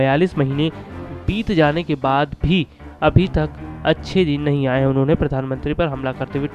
बयालीस महीने बीत जाने के बाद भी अभी तक अच्छे दिन नहीं आए उन्होंने प्रधानमंत्री पर हमला करते हुए